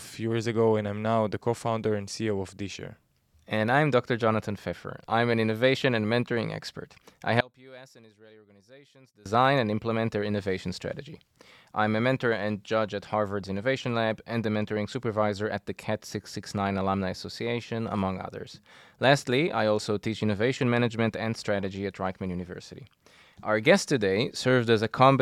years ago, and I'm now the co-founder and CEO of Disher. And I'm Dr. Jonathan Pfeffer. I'm an innovation and mentoring expert. I help U.S. and Israeli organizations design and implement their innovation strategy. I'm a mentor and judge at Harvard's Innovation Lab and a mentoring supervisor at the CAT 669 Alumni Association, among others. Lastly, I also teach innovation management and strategy at Reichman University. Our guest today served as a combat